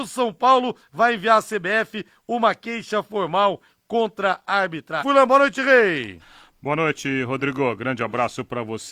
o São Paulo vai enviar à CBF uma queixa formal contra a arbitragem. Fulham, boa noite, Rei. Boa noite, Rodrigo. Grande abraço para